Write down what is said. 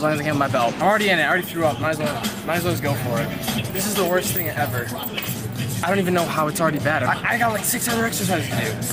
long as I can my belt. I'm already in it, I already threw up, might as well might as well just go for it. This is the worst thing ever. I don't even know how it's already bad. I, I got like six other exercises to do.